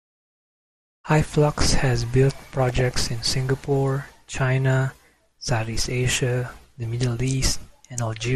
Hyflux has built projects in Singapore, China, Southeast Asia, The Middle East, and Algeria.